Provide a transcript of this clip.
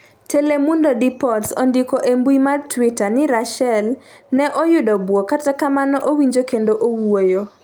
Telemundo Deportes ondiko e mbui mar Twitter ni Ruschel ne oyudo buok kata kamano owinjo kendo owuoyo.